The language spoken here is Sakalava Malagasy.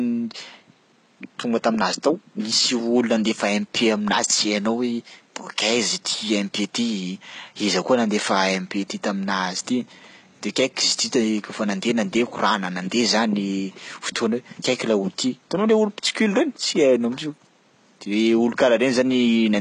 n- tonga taminazy tao, nisy olo nandefa MP aminazy tsy hainao hoe bôkaiza ity MP ty? Iza koa nandefa MP ty taminazy ty? De kaiky izy ty to he kaofa nandeha nandeha korana nandeha zany fotona io, kaiky laolo ty hitanao le olo mpitsikilo reny tsy hainao mihitsy de olo karaha reny zany